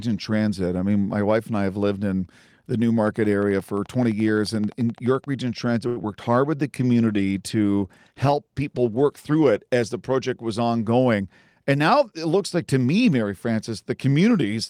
Region Transit. I mean, my wife and I have lived in the Newmarket area for 20 years, and York Region Transit worked hard with the community to help people work through it as the project was ongoing. And now it looks like to me, Mary Frances, the communities